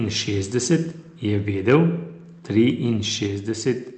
Triinšestdeset, je vedel, triinšestdeset